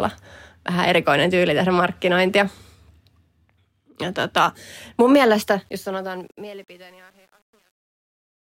vähän erikoinen tyyli tehdä markkinointia. Ja tota, mun mielestä, jos sanotaan mielipiteen ja asiaan, niin mun mielestä